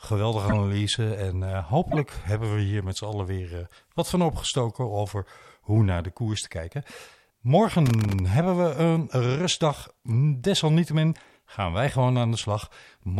Geweldige analyse en hopelijk hebben we hier met z'n allen weer wat van opgestoken over hoe naar de koers te kijken. Morgen hebben we een rustdag. Desalniettemin gaan wij gewoon aan de slag.